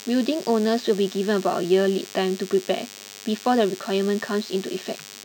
building owners will be given about year's lead time to prepare before the requirement comes into effect